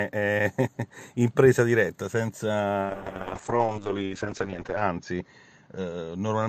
è in presa diretta, senza fronzoli, senza niente. Anzi, eh,